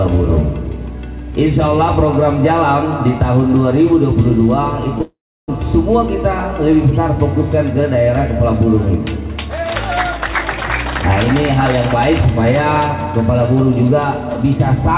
Burung. Insya Allah program jalan di tahun 2022 itu semua kita lebih besar fokuskan ke daerah Kepala Burung ini. Nah ini hal yang baik supaya Kepala Burung juga bisa